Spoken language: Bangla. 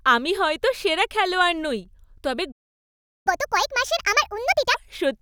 আমি হয়তো সেরা খেলোয়াড় নই তবে গত কয়েক মাসের আমার উন্নতিটা সত্যিই